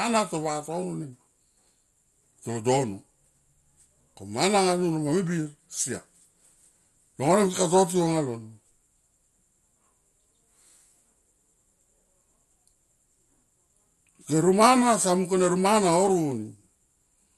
ato vatono, tolo dono, ko mana nga tolo manga me bir siam, long vanem keka to tiou anga lon. Ke ro mana sa mung kon ro mana horo ni